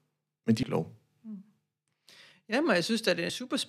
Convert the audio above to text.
Men de ikke lov. Mm. Jamen, jeg synes at det er super